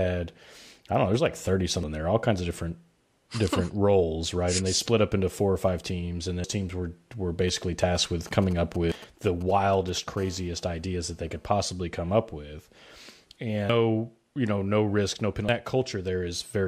had I don't know there's like 30 something in there all kinds of different different roles, right? And they split up into four or five teams and then teams were were basically tasked with coming up with the wildest craziest ideas that they could possibly come up with and no you know no risk no penalty that culture there is very